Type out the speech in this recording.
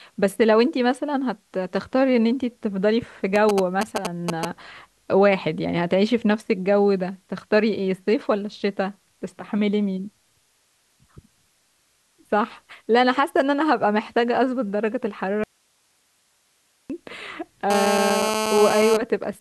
بس لو انتي مثلا هتختاري ان انتي تفضلي في جو مثلا آه، واحد يعني هتعيشي في نفس الجو ده تختاري ايه الصيف ولا الشتاء تستحملي مين صح لا انا حاسه ان انا هبقى محتاجه اظبط درجه الحراره آه وايوه تبقى